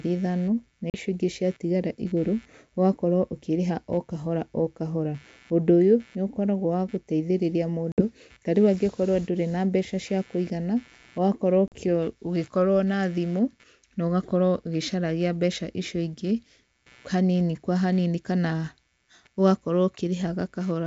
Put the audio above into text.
ithano na icio ingĩ ciatigara igũrũ ũgakorwo ũkĩrĩha okahora okahora, ũndũ ũyũ nĩũkoragwa wagũteithĩrĩria mũndũ, tarĩu angĩkorwo ndũrĩ na mbeca cia kũigana ũgakorwo ũgĩkorwo na thimũ na ũgakorwo ũgĩcaragia mbeca icio ingĩ hanini kwa hanini kana ũgakorwo ũkĩrĩha kahora